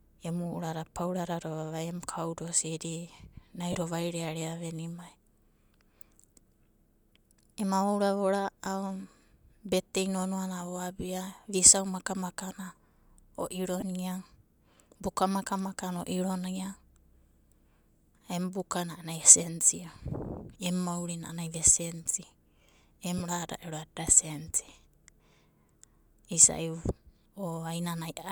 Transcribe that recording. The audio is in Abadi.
Emu urada pauradada vavaina emu kauda osidi naida ovairearea venimaiva. Ema ourava vora'au, birthday nonoana voabia, viusau makamaka o'ironia buka makamakana o'ironiava em bukana anai esensiva. Em maurina a'anai ve sensi, em rada ero a'ana eda sensi. Isai a'ana ai